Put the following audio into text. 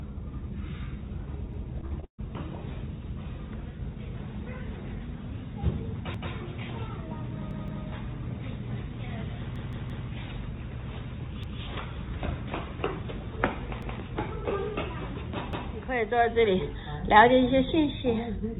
坐在这里，了解一些信息。